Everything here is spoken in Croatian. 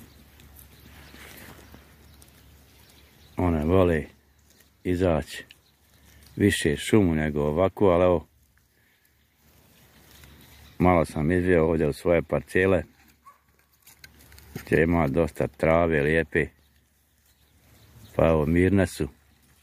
one vole izaći više šumu nego ovako, ali evo, malo sam izvio ovdje u svoje parcele, gdje ima dosta trave lijepe, pa evo mirne su.